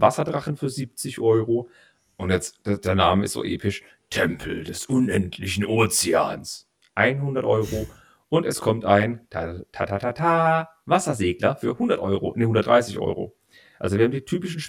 Wasserdrachen für 70 Euro. Und jetzt, der Name ist so episch: Tempel des unendlichen Ozeans. 100 Euro. Und es kommt ein Ta-Ta-Ta-Ta Wassersegler für 100 Euro, ne, 130 Euro. Also wir haben die typischen